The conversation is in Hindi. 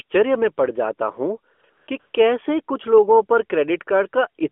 आश्चर्य में पड़ जाता हूँ कि कैसे कुछ लोगों पर क्रेडिट कार्ड का